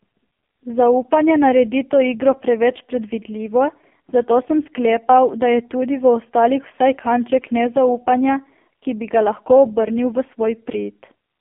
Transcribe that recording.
Zaupanje naredi to igro preveč predvidljivo, zato sem sklepal, da je tudi v ostalih vsaj kanček nezaupanja, ki bi ga lahko obrnil v svoj prid.